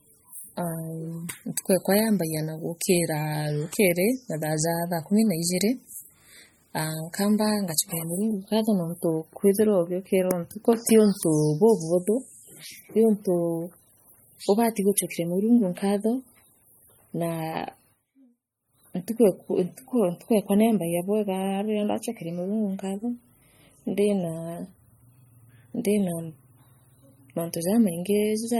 Aa ntuku ekwa yaambagia na guukira ruukiri mathaa jaa thakumi naijiri aa nkamba ngachokeria Murungu nkatho nontu kwithirwa ugiukira ontuka tiuntu bubuuthu ni untuubati gichokeria Murungu nkatho naa ntuku ee ntuku eekwa niambagia bweiga riria ndachokeria Murungu nkatho ndira ndira mantu jamaingi